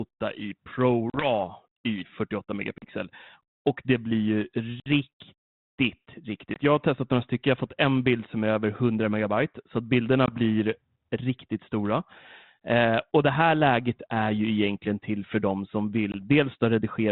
fota i Pro RAW i 48 megapixel. Och det blir ju riktigt, riktigt. Jag har testat några stycken. Jag har fått en bild som är över 100 megabyte så att bilderna blir riktigt stora. Eh, och det här läget är ju egentligen till för dem som vill dels då redigera